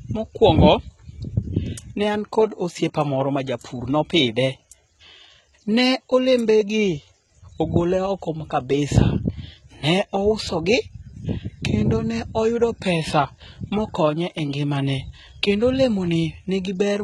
Mokwongo, ne an kod osiepa moro majapur nopidhe, ne olembegi ogole oko kabisa. Ne ousogi, kendo ne oyudo pesa mokonye e ngimane. Kendo olemoni nigi ber